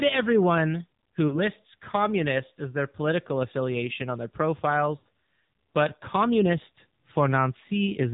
to everyone who lists communist as their political affiliation on their profiles, but communist for Nancy is